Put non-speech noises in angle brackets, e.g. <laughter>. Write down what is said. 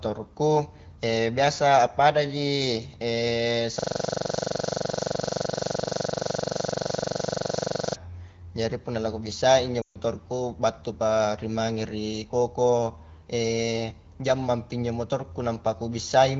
motorku, <hesitation> biasa appadaji <hesitation> jari punna la kubissai injo motorku, battupari mange ri koko <hesitation> jammang pi injo motorku nampa kubissaimi